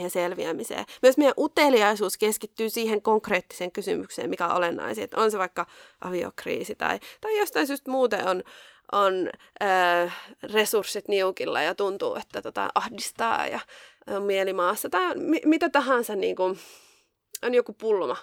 siihen selviämiseen. Myös meidän uteliaisuus keskittyy siihen konkreettiseen kysymykseen, mikä on olennaisia. on se vaikka aviokriisi tai, tai jostain syystä muuten on, on äh, resurssit niukilla ja tuntuu, että tota, ahdistaa ja on äh, mielimaassa tai mi- mitä tahansa niin kuin, on joku pulma,